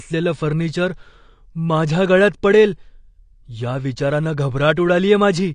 नसलेलं फर्निचर माझ्या गळ्यात पडेल या विचारानं घबराट उडालीये माझी.